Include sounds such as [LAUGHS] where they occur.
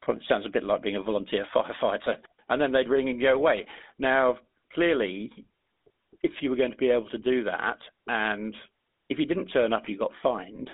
probably sounds a bit like being a volunteer [LAUGHS] firefighter. And then they'd ring and go away. Now, clearly, if you were going to be able to do that, and if you didn't turn up, you got fined,